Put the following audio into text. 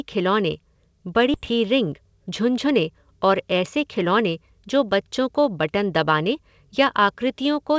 खिलौने, बड़ी रिंग, झुनझुने और ऐसे खिलौने जो बच्चों को बटन दबाने या आकृतियों को